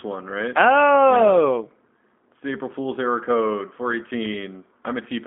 one, right? Oh. Yeah. It's the April Fool's error code 418. I'm a